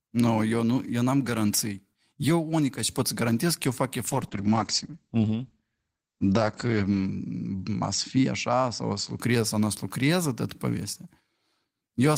Nu, no, eu nu, eu n-am garanții. Eu unica și pot să garantez că eu fac eforturi maxime. Uh-huh dacă să fie așa sau o să lucrez sau nu o să lucrez atât povestea, eu o